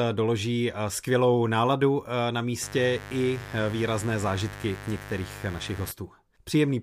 doloží skvělou náladu na místě i výrazné zážitky některých našich hostů. Příjemný